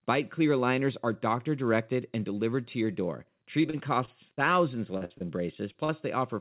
Byte Clear liners are doctor directed and delivered to your door. Treatment costs thousands less than braces, plus, they offer